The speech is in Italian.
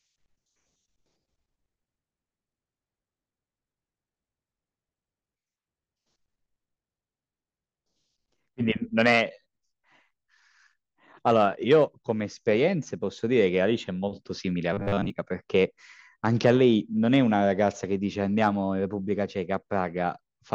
Quindi non è. Allora, io come esperienze posso dire che Alice è molto simile a Veronica perché anche a lei non è una ragazza che dice andiamo in Repubblica Ceca a Praga,